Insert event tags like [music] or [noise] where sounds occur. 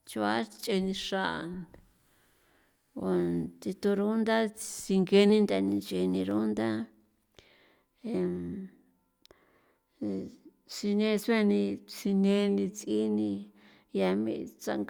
ch'ua ch'e ni xra o thi thurunda tsinke ni ntha ni tsi ni runda e [noise] [hesitation] sine sueni si neni ts'i ni [noise] ya me tsanga